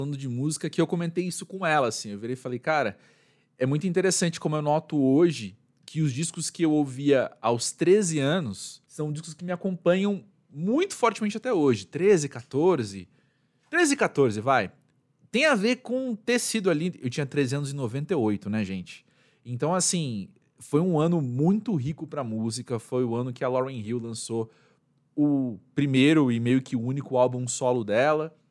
falando de música que eu comentei isso com ela, assim. Eu virei e falei, cara, é muito interessante como eu noto hoje que os discos que eu ouvia aos 13 anos são discos que me acompanham muito fortemente até hoje. 13, 14. 13, 14, vai. Tem a ver com ter sido ali. Eu tinha 13 anos em 98, né, gente? Então, assim, foi um ano muito rico para música. Foi o ano que a Lauren Hill lançou o primeiro e meio que único álbum solo dela,